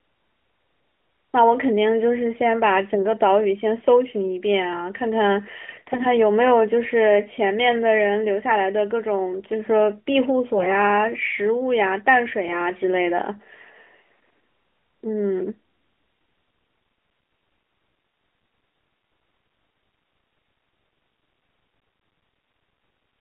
那我肯定就是先把整个岛屿先搜寻一遍啊，看看看看有没有就是前面的人留下来的各种，就是说庇护所呀、食物呀、淡水呀之类的。嗯